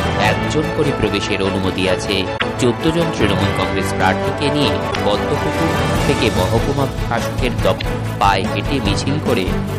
একজন করে প্রবেশের অনুমতি আছে চোদ্দ জন তৃণমূল কংগ্রেস প্রার্থীকে নিয়ে পদ্মপুকুর থেকে মহকুমা শাসকের পায়ে হেঁটে মিছিল করে